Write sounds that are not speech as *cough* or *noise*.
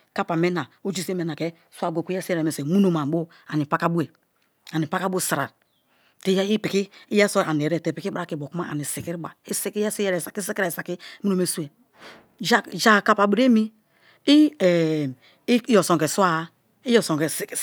kapa me na oju sin ye me na ke swagbokiri iyeriso iyene muno me ani bio paka boe ani paka bõ saria te i piki iyeri so ani erie te̱ piki bra ke inoku ma ani sikiba isikiri iyeriso iyerie isikirie saki muno me sie ja kapa bra emi i *hesitation* i oson ke swa-a i oson ke